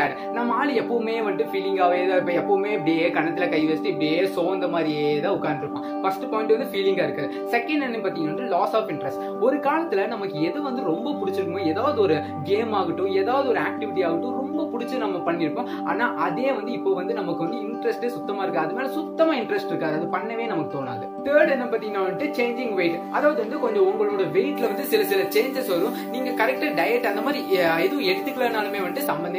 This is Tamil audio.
சேட் நம்ம ஆள் எப்பவுமே வந்துட்டு ஃபீலிங்காகவே தான் இருப்போம் எப்பவுமே இப்படியே கணத்தில் கை வச்சுட்டு இப்படியே சோந்த மாதிரியே தான் உட்காந்துருப்போம் ஃபர்ஸ்ட் பாயிண்ட் வந்து ஃபீலிங்காக இருக்குது செகண்ட் என்ன பார்த்தீங்கன்னா லாஸ் ஆஃப் இன்ட்ரெஸ்ட் ஒரு காலத்தில் நமக்கு எது வந்து ரொம்ப பிடிச்சிருக்குமோ ஏதாவது ஒரு கேம் ஆகட்டும் ஏதாவது ஒரு ஆக்டிவிட்டி ஆகட்டும் ரொம்ப பிடிச்சி நம்ம பண்ணியிருப்போம் ஆனால் அதே வந்து இப்போ வந்து நமக்கு வந்து இன்ட்ரெஸ்ட்டே சுத்தமாக இருக்குது அது மேலே சுத்தமாக இன்ட்ரெஸ்ட் இருக்காது அது பண்ணவே நமக்கு தோணாது தேர்ட் என்ன பார்த்தீங்கன்னா வந்துட்டு சேஞ்சிங் வெயிட் அதாவது வந்து கொஞ்சம் உங்களோட வெயிட்டில் வந்து சில சில சேஞ்சஸ் வரும் நீங்கள் கரெக்டாக டயட் அந்த மாதிரி எதுவும் எடுத்துக்கலனால எல்லாருமே வந்துட்டு சம்மந்தமே